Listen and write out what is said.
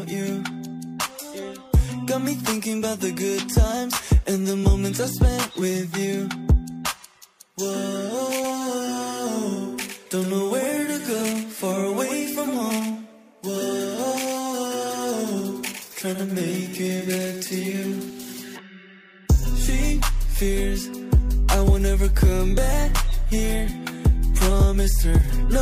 you got me thinking about the good times And the moments I spent with you Whoa Don't know where to go Far away from home Whoa Trying to make it back to you She fears I won't ever come back here Promised her